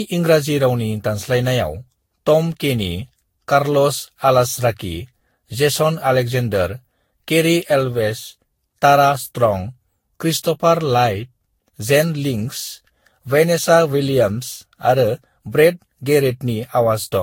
इंराजि रावनि दानस्लायनायाव Tom Kenny, Carlos Alazraqui, Jason Alexander, Cary Elwes, Tara Strong, Christopher Lloyd, Jane Lynch, Vanessa Williams आरो Brad गैरेटनि आवाज